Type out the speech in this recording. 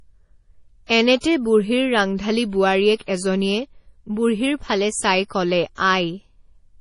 এনেতে বুঢ়ীৰ ৰাংঢালী বোৱাৰীয়েক এজনীয়ে বুঢ়ীৰ ফালে চাই ক লে আই!